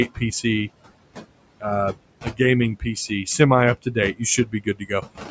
PC uh, a gaming PC, semi up to date. You should be good to go.